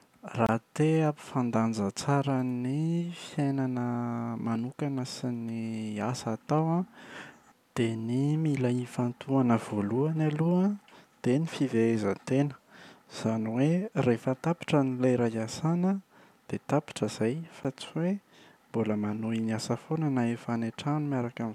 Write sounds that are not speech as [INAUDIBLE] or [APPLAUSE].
Raha te hampifandanja tsara ny fiainana [HESITATION] manokana sy ny asa atao an dia ny mila hifantohana voalohany aloha an dia ny fifehezan-tena: izany hoe rehefa tapitra ny lera fiasana dia tapitra izay fa tsy hoe mbola manohy ny asa foana na efa any an-trano miaraka amin’ny